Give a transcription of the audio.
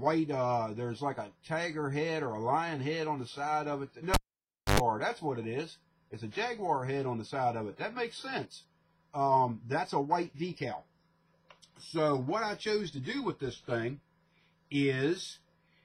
white, uh, there's like a tiger head or a lion head on the side of it. No, jaguar. That's what it is. It's a jaguar head on the side of it. That makes sense. Um, that's a white decal. So what I chose to do with this thing is